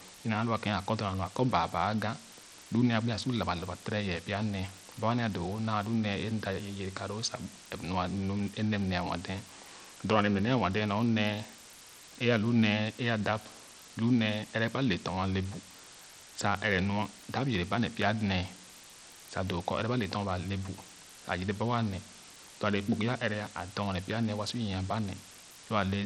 ina alue ken a kɔ ba ba aga lu nee agbi a sua labalaba tere ye pya nee baba nee a doo wo na lu nee e mola ye yere ka lo sa ɛp naa nu e nee m ne anwa dee dorns nee m ne nee a nwa dee nor nee e alu nee e a dap lu nee ɛrɛ ba le tɔn a le bu sa ɛrɛ nu dap ɛrɛ ba le tɔn ba le bu ba yereba wa ne lo ale kpugo a ɛrɛ a dor nee pya nee wa su yɛan ba nee lu ale